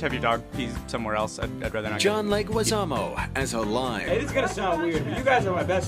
have your dog pee somewhere else? I'd, I'd rather not. John Leguizamo yeah. as lion. Hey, this is gonna sound weird, but you guys are my best